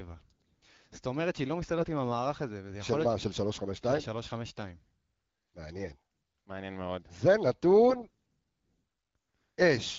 זאת אומרת שהיא לא מסתדרת עם המערך הזה, וזה יכול להיות... של מה? של 352? של 352. מעניין. מעניין מאוד. זה נתון אש.